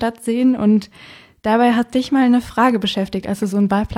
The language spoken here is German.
Stadt sehen und Dabei hat dich mal eine Frage beschäftigt, als du so ein